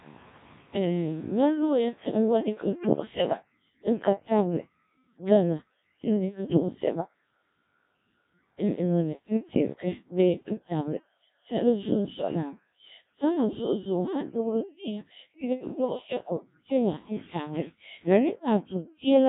Ɛɛ, mam lo ya ti n wan dikɛ dukɔ sɛba n ka taberi gana ti n dikɛ dukɔ sɛba n iŋɛ ŋwani, n tibegɛ bee n taberi sɛla zuo n sɔi la saŋa zo'e zo'e fu san dugera dia gee dikɛ dukɔsɛko tiŋa n taberi la, la ni bahɛ ti fu dia la